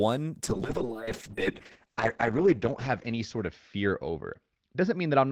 one, to live a life that I, I really don't have any sort of fear over. It doesn't mean that I'm